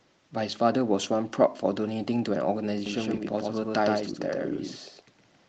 but his father was one pro for donating to an organisation with possible ties to terrorists